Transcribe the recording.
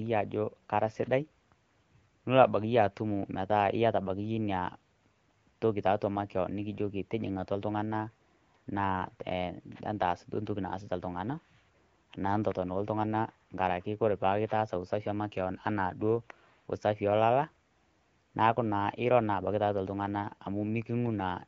siiyie keon ajo elo nara sidai nilo abaiki itum ina toki tiatua makeon nikijoki tijing'a atua iltung'anna anaa entaas duo entoki naasita iltung'ana anaa entoton naa oltungana enkaraki kore paake peaku itaasa usafi e makewan anaa duo usafi oo ilala neaku naa iro abaiki tiatua iltung'ana amu meking'u naa